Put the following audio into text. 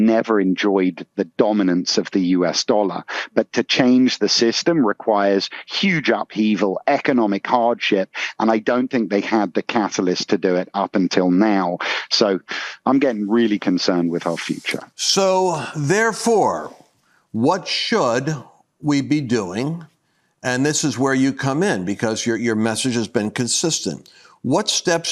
never enjoyed the dominance of the us dollar but to change the system requires huge upheaval economic hardship and i don't think they had the catalyst to do it up until now so i'm getting really concerned with our future so therefore what should we be doing and this is where you come in because your, your message has been consistent. What steps